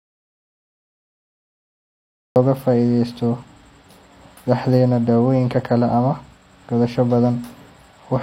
looga fogaado halis ah isdhexgalka daawooyin kale ama qaadasho khaldan.